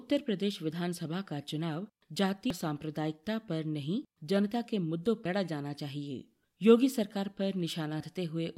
उत्तर प्रदेश विधानसभा का चुनाव जाति सांप्रदायिकता पर नहीं जनता के मुद्दों लड़ा जाना चाहिए योगी सरकार पर निशाना साधते हुए